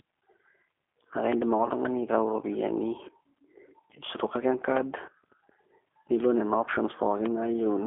naa kaidim ake oltung'ani aitayu iropiyiani, isuroki ake enkad nilo nena options pooki naayieuni